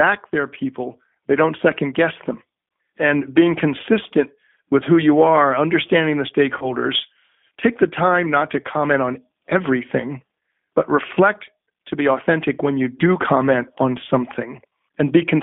back their people, they don't second guess them. And being consistent with who you are, understanding the stakeholders, take the time not to comment on everything, but reflect to be authentic when you do comment on something and be